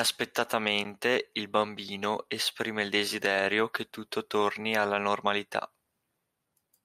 Inaspettatamente il bambino esprime il desiderio che tutto torni alla normalità.